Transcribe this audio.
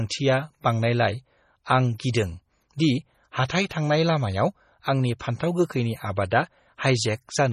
गोनांथिया बांनायलाय, आं गिदों दि हाथाइ थांनाय लामायाव आंनि फानथाव गोखैनि आबादा हाइजेक जानो